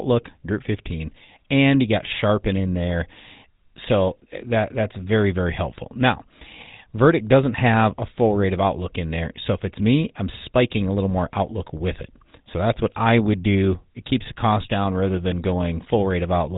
outlook, group 15, and you got sharpen in there. So eh, that that's very, very helpful. Now, Verdict doesn't have a full rate of outlook in there. So if it's me, I'm spiking a little more outlook with it. So that's what I would do. It keeps the cost down rather than going full rate of outlook